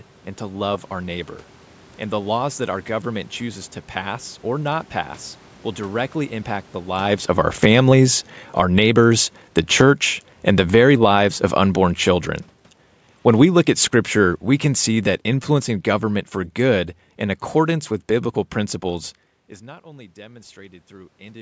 and to love our neighbor. And the laws that our government chooses to pass or not pass will directly impact the lives of our families, our neighbors, the church, and the very lives of unborn children. When we look at Scripture, we can see that influencing government for good in accordance with biblical principles is not only demonstrated through